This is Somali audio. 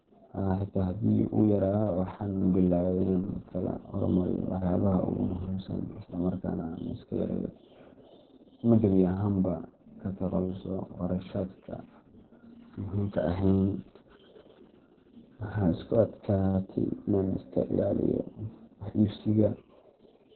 xitaa haddii uu yaraa, waxaanan biloway inaan kala hormariyo waxyaabaha ugu muhiimsan, isla markaana aan iska yareeyo ama gebi ahaanba ka takhaluso kharashaadka aan muhiimka ahayn. Waxaa igu adkaatay in aan iska ilaaliyo wax iibsiga